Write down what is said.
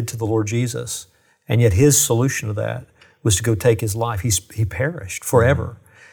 to the Lord Jesus. And yet his solution to that was to go take his life. He's, he perished forever.